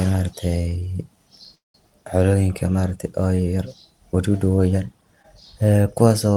tahay, xolooyinka yar yar, wadudu yar yar, ee kuwaas oo